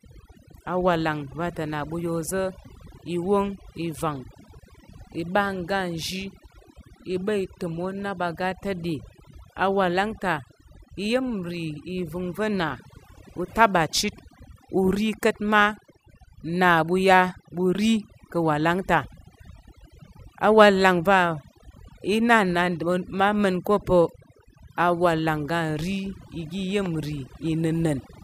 awalang va ta na na ɓu ya oza̱ i wong i vang i ɓa nga nzhi i ɓa i təm o nap aga tade. Awalang nta iya̱m nri i vəng va̱ na u taba chit u ri ka̱t ma nna ɓu ri ka̱ walang ta. Awalang va i na nnandər mma ma̱n ko pa̱ awalang nri igi iya̱m ri inəna̱n